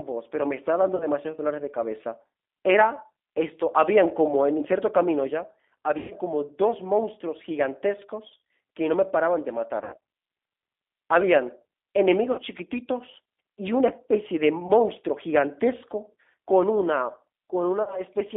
un boss, pero me estaba dando demasiados dolores de cabeza. Era esto, habían como en cierto camino ya, habían como dos monstruos gigantescos que no me paraban de matar. Habían enemigos chiquititos y una especie de monstruo gigantesco con una, con una especie